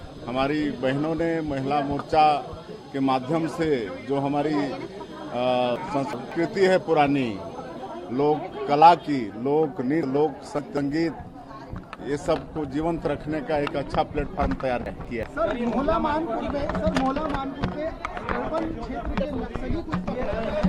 हमारी बहनों ने महिला मोर्चा के माध्यम से जो हमारी आ, संस्कृति है पुरानी लोक कला की लोक नृत्य लोक संगीत ये सब को जीवंत रखने का एक अच्छा प्लेटफॉर्म तैयार किया है सर मोहला मानपुर में सर मोहला मानपुर के अर्बन क्षेत्र के नक्सली कुछ